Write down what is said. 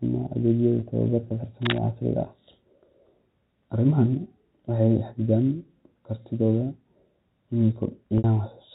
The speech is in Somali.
ama adeegyada tababarka farsamada casriga ah. Arrimahan waxay xaddidaan kartidooda inay kobciyaan